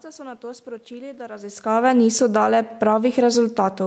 so nato sporočili, da raziskave niso dale pravih rezultatov.